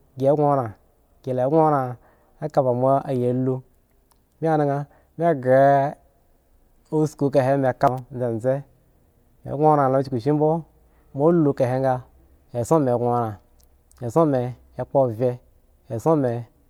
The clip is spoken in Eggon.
gi mi gre asko a vehe mi ka more zeze mi ghon oran kushi bmo mi la ka he ge esso mi ghon oran esson mi akpo ovye seem